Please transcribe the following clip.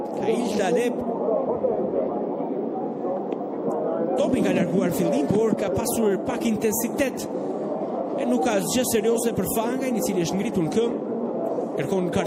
Ka i të Topin ka larguar fillim Por ka pasur pak intensitet e nuk ka asgjë serioze për Fangajn i cili është ngritur në këmbë. Kërkon